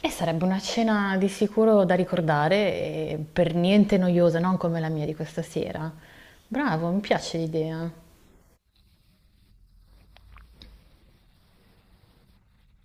E sarebbe una cena di sicuro da ricordare e per niente noiosa, non come la mia di questa sera. Bravo, mi piace l'idea.